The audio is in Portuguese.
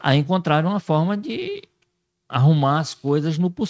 a encontrar uma forma de arrumar as coisas no